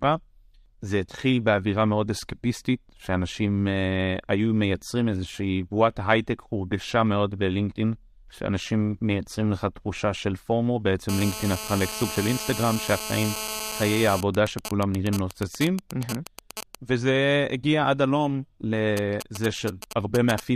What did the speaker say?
זה התחיל באווירה מאוד אסקפיסטית, שאנשים אה, היו מייצרים איזושהי בועת הייטק הורגשה מאוד בלינקדאין, שאנשים מייצרים לך תחושה של פורמו, בעצם לינקדאין הפכה לסוג של אינסטגרם, שהחיים, חיי העבודה שכולם נראים נוצצים. Mm-hmm. וזה הגיע עד הלום לזה שהרבה מהפיד